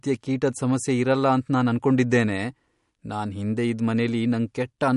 ರೀತಿಯ ಕೀಟದ್ ಸಮಸ್ಯೆ ಇರಲ್ಲ ಅಂತ್ ನಾನ್ ಅನ್ಕೊಂಡಿದ್ದೇನೆ, ನಾನ್ ಹಿಂದೆ ಇದ್ ಮನೇಲಿ ನಂಗ್ ಕೆಟ್ಟ